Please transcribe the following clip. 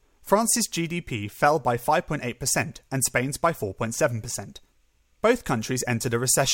France's GDP fell by 5.8% and Spain's by 4.7%. Both countries entered a recession